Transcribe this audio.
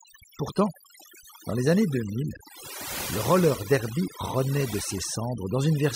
Pourtant, dans les années 2000, le roller derby renaît de ses cendres dans une